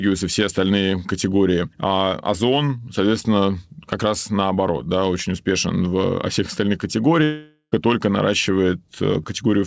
все остальные категории. А Озон, соответственно, как раз наоборот, да, очень успешен в всех остальных категориях только-только наращивает э, категорию